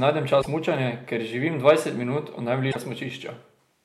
najdem čas smučanje, ker živim dvajset minut od najbližjega smučišča.